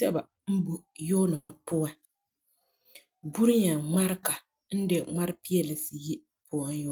sɛba n boi yuunɛ puan. Bureya ŋmarega n de ŋmare pia la siyi puan